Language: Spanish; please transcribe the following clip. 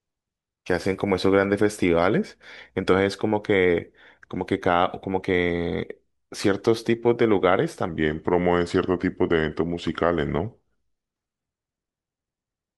que hacen como esos grandes festivales. Entonces, como que, como que cada, como que ciertos tipos de lugares también promueven ciertos tipos de eventos musicales, ¿no?